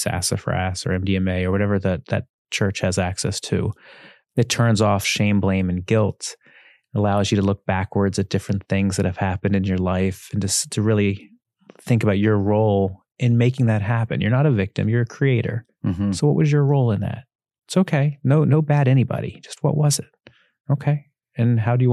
sassafras or MDMA or whatever that that church has access to. It turns off shame, blame, and guilt. It allows you to look backwards at different things that have happened in your life and just to really think about your role in making that happen. You're not a victim; you're a creator. Mm-hmm. So, what was your role in that? It's okay. No, no bad anybody. Just what was it? Okay. And how do you